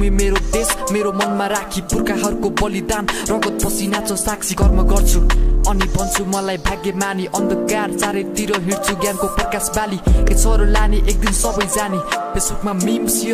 मेरो देश मेरो मनमा राखी पुर्खाहरूको बलिदान रगत पसिना छ साक्षी कर्म गर्छु अनि भन्छु मलाई भाग्य मानी अन्धकार चारैतिर हिँड्छु ज्ञानको प्रकाश बाली के छोरो लाने एक दिन सबै जाने फेसबुकमा मिम सेयर